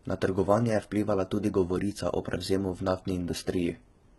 Na trgovanje je vplivala tudi govorica o prevzemu v naftni industriji.